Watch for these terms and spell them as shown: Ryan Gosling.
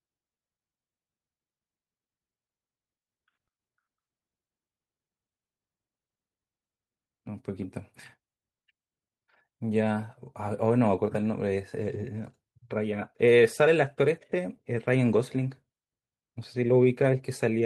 Un poquito. Ya, ah, oh, no, acuerda el nombre. Es, eh, Ryan. eh, sale el actor este, eh, Ryan Gosling. No sé si lo ubicas, el que salía